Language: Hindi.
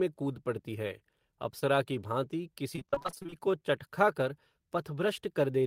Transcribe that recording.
में कूद पडती है, अप्सरा की भांति किसी तपस्वी को चटखा कर, पथभ्रष्ट कर देने